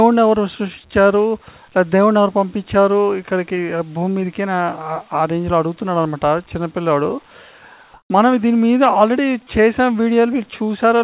దేవుడిని ఎవరు సృష్టించారు దేవుడిని ఎవరు పంపించారు ఇక్కడికి భూమి మీదకి ఆ రేంజ్లో అడుగుతున్నాడు అనమాట చిన్నపిల్లాడు మనం దీని మీద ఆల్రెడీ చేసాం వీడియోలు మీరు చూసారో